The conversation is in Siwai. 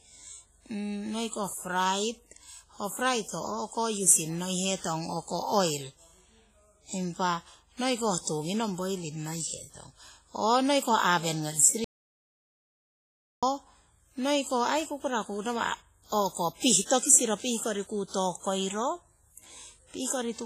Noiko fried ho fried ho o'ko iusing noihetong oiri impa noiko tuu nginong poiring noihetong ho noiko aweni kori sirihetong. Noiko kukuraku pih tokisiro pih kori. ku